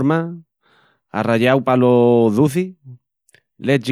hormas: aralláu palos ducis, lechi